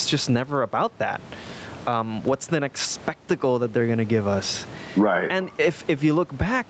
just never about that. Um, what's the next spectacle that they're gonna give us? Right. And if if you look back,